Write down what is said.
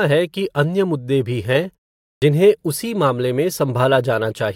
है कि अन्य मुद्दे भी हैं जिन्हें उसी मामले में संभाला जाना